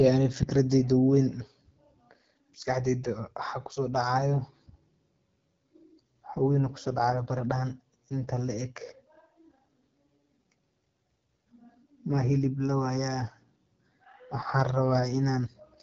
Fikradeyda maskaxdeyda waxaa kuso dacaaya baradaha intan la eg waxan rabaa inaan